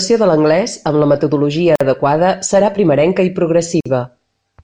de l'anglès, amb la metodologia adequada, serà primerenca i progressiva.